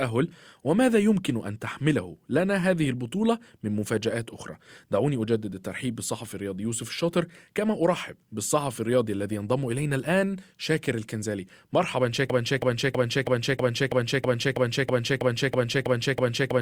التأهل وماذا يمكن أن تحمله لنا هذه البطولة من مفاجآت أخرى دعوني أجدد الترحيب بالصحفي الرياضي يوسف الشاطر كما أرحب بالصحفي الرياضي الذي ينضم إلينا الآن شاكر الكنزالي مرحبا شاكر